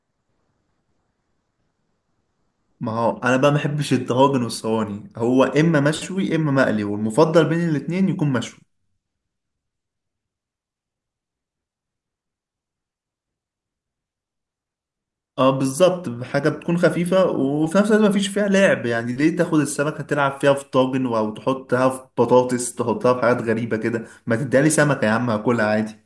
ما هو انا بقى ما بحبش الطواجن والصواني هو اما مشوي اما مقلي والمفضل بين الاتنين يكون مشوي اه بالظبط حاجه بتكون خفيفه وفي نفس الوقت ما فيش فيها لعب يعني ليه تاخد السمكه تلعب فيها في طاجن و- او تحطها في بطاطس تحطها في حاجات غريبه كده ما تديها لي سمكه يا عم هاكلها عادي